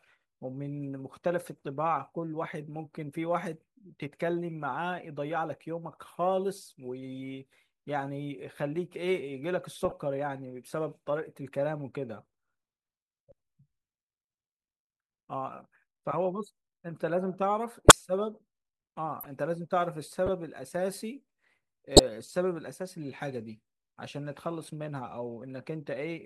ومن مختلف الطباع كل واحد ممكن في واحد تتكلم معاه يضيع لك يومك خالص ويعني يخليك ايه يجي لك السكر يعني بسبب طريقه الكلام وكده اه فهو بص انت لازم تعرف السبب اه انت لازم تعرف السبب الاساسي آه، السبب الأساسي للحاجة دي عشان نتخلص منها أو إنك أنت إيه